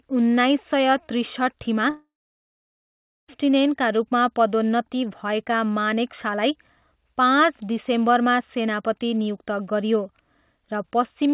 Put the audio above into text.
उन्नाइस सय त्रिसट्ठीमा लेफ्टिनेन्टका रूपमा पदोन्नति भएका मानेक्सालाई पाँच डिसेम्बरमा सेनापति नियुक्त गरियो र पश्चिमी